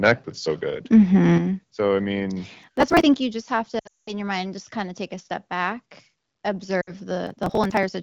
connect with so good. Mm-hmm. So I mean, that's where I think you just have to like in your mind just kind of take a step back observe the the whole entire